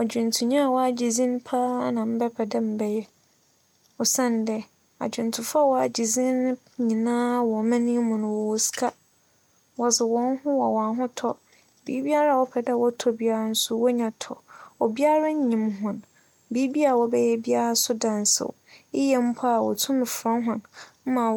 ͻdwontonyi a ͻagye dzin paa na mebɛpɛ dɛ mebɛyɛ osiandɛ adwontofo a wͻagye dzin nyinara wͻ ͻman yi mu no wͻ sika. Wͻdze hͻnho wͻ ahotͻ, biribiara wͻpɛ dɛ wͻtͻ biara so wonya tͻ. Obiara nyim hͻn, biribiara wͻbɛyɛ biara so da nsew, eyɛ mpo a wotum frɛ hͻn ma